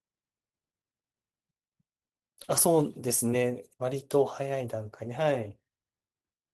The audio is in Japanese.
あ、そうですね。割と早い段階で、はい。